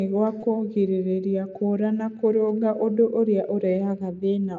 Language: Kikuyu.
nĩ gwa kũgirĩrĩria kuura na kũrũnga ũndũ ũrĩa ũrehaga thĩna